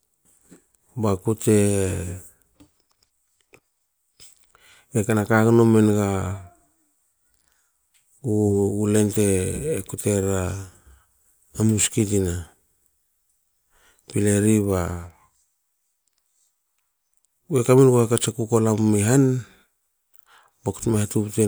bakute tnaka naka gonomenga u len te kotera a muski tina. Pilei ri ba kue kamenugu hakats aku ko lawmi han baktme habute